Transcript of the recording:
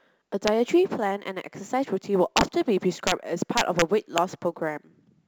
a dietary plan and exercise routine will often be prescribed as part of a weight loss programme